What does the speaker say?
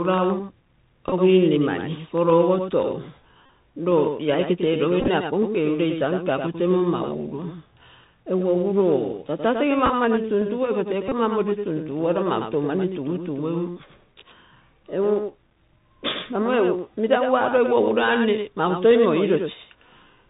lagu ogi nne mani, kologo tou. Loia aike telogimme ako nkei ureita nke ureita nke ako temmo maugulom. Egu ogulo o, tata tege maumani tumtuguo eiko teiko ama moliro tumtuguaru mautou mani tumtuguo. Egu m-amo egu meraguaro egu oguro a nne mau toi moilasi,